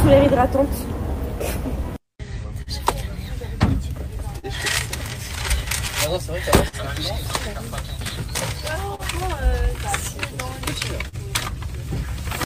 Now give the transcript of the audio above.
solaire hydratante